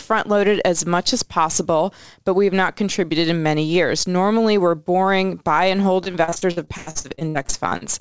front load it as much as possible, but we've not contributed in many years. Normally, we're boring buy and hold investors of passive index funds.